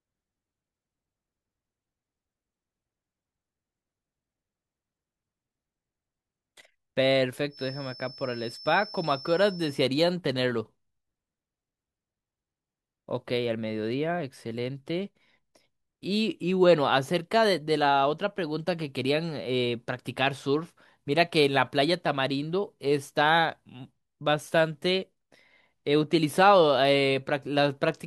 Perfecto, déjame acá por el spa. ¿Cómo a qué horas desearían tenerlo? Ok, al mediodía, excelente. Y, y bueno, acerca de, de la otra pregunta que querían eh, practicar surf, mira que en la playa Tamarindo está mm, bastante... He utilizado eh, prac- la práctica